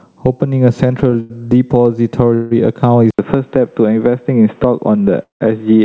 opening a Central Depository account is the first step to investing in stock on the S G X